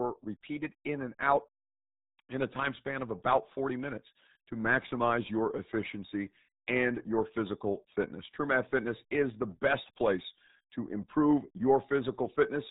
or repeated in and out in a time span of about 40 minutes to maximize your efficiency and your physical fitness. TrueMath Fitness is the best place to improve your physical fitness